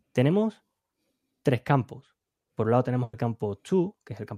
Tenemos tres campos. Por un lado tenemos el campo to, que es el